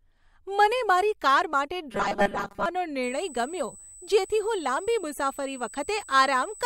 મને મારી કાર માટે ડ્રાઈવર રાખવાનો નિર્ણય ગમ્યો જેથી હું લાંબી મુસાફરી વખતે આરામ